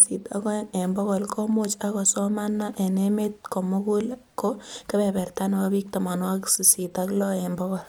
sisit ak oeng eng bokol komuchi ak kosoman na eng emet komugul ko kebeberta nebo biik tamanwokik sisit ak lo eng bokol